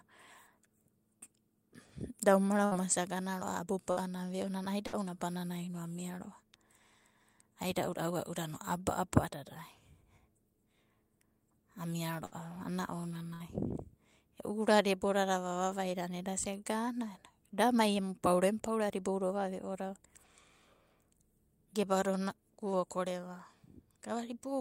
da omara omasia agonaroava abuba'ananai, ve'o nana aida'una abananai amia roava. Aida'uda, aua'uda aba'abadadaino amiaroava ana ounanai. E'urada ebo dada vavavai a'anana eda'sia gana da'mai emu paura, emu paurada iboudada ovave'oda, gebada onagu okere, gavada